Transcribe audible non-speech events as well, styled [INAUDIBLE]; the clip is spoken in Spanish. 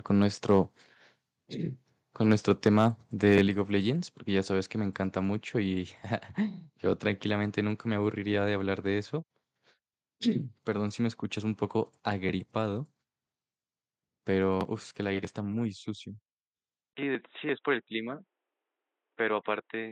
con nuestro, con nuestro tema de League of Legends, porque ya sabes que me encanta mucho y [LAUGHS] yo tranquilamente nunca me aburriría de hablar de eso. [CLEARS THROAT] Perdón si me escuchas un poco agripado, pero uf, que el aire está muy sucio. Sí, de- sí, es por el clima, pero aparte,